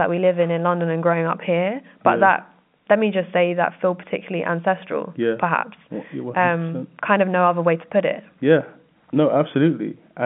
that we live in in London and growing up here, but yeah. that let me just say that feel particularly ancestral, yeah. perhaps. What, um, kind of no other way to put it. Yeah, no, absolutely. And